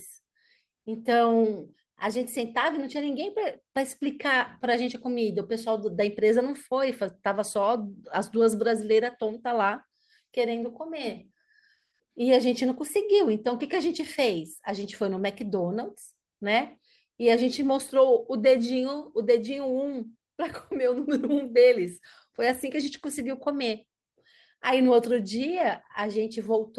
Então, a gente sentava e não tinha ninguém para explicar para a gente a comida. O pessoal do- da empresa não foi, fa- tava só as duas brasileiras tontas lá querendo comer. E a gente não conseguiu. Então, o que que a gente fez? A gente foi no McDonald's, né? E a gente mostrou o dedinho, o dedinho um para comer o número um deles. Foi assim que a gente conseguiu comer. Aí no outro dia, a gente voltou